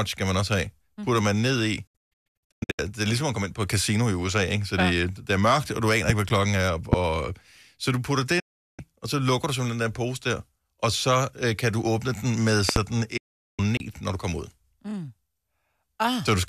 skal man også have, mhm. putter man ned i, den der, det er ligesom at komme ind på et casino i USA, ikke? så det, ja. det er mørkt, og du aner ikke, hvad klokken er. Og, og, så du putter det i, og så lukker du sådan den der pose der, og så øh, kan du åbne den med sådan en magnet, når du kommer ud. Mm. Ah. Så du skal